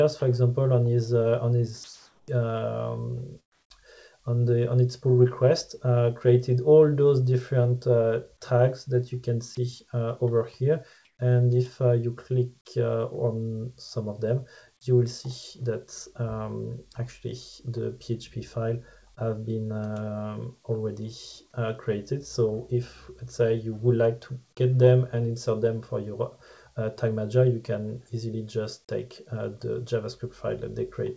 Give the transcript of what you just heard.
for example, on his uh, on his um, on the on its pull request, uh, created all those different tags that you can see over here. And if you click on some of them, you will see that um, actually the PHP file have been um, already uh, created. So if let's say you would like to get them and insert them for your uh, tag manager, you can easily just take uh, the JavaScript file that they created